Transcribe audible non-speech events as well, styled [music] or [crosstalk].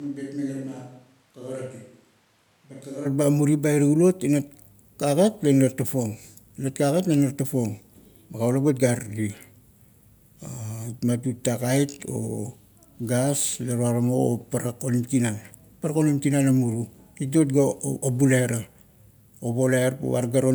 man betmeng irama kagarat it. Bat kagarat ba muri ba irie kulot, inat kagat la inar tafong, inat kagat, inar tafong, magaulup gat gare rie [hesitation] utmat u tutak ait o gas la tuaramo o parak onim